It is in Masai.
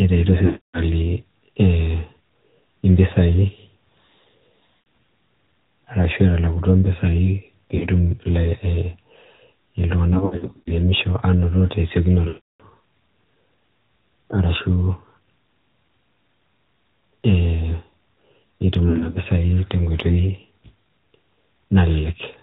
Nitaitio sii serkali ee impisai arashu etalakutua impisai peetum iltunganak oiremisho anaa anoto tesiokinoto arashu ee etum nene pesai tenkoitoi nalelek